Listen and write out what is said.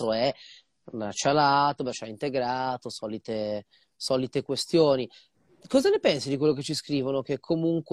è braccialato, braccia integrato, solite, solite questioni. Cosa ne pensi di quello che ci scrivono? Che comunque